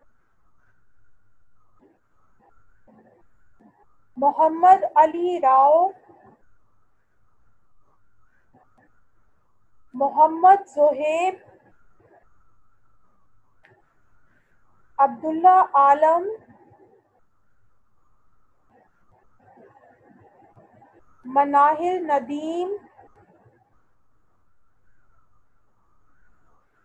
Mohammad Ali Rao Mohammad Zoheb Abdullah Alam Manahil Nadeem